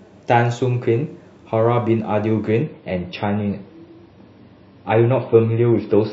Tan Soo Khoon Harun Bin Abdul Ghani and Chua Nam are you not familiar with those